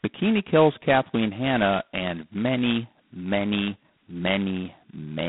Bikini Kills Kathleen Hanna, and many, many, many, many